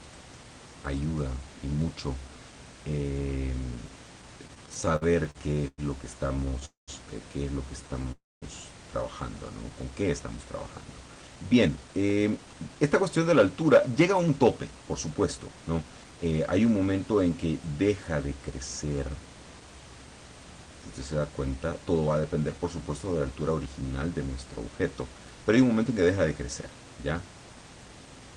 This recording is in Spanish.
ayuda y mucho eh, saber qué es lo que estamos, eh, qué es lo que estamos trabajando, ¿no? con qué estamos trabajando. Bien, esta cuestión de la altura llega a un tope, por supuesto, ¿no? hay un momento en que deja de crecer usted se da cuenta, todo va a depender por supuesto de la altura original de nuestro objeto. Pero hay un momento en que deja de crecer, ¿ya?